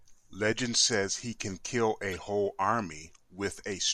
Legend says he can kill a whole army with a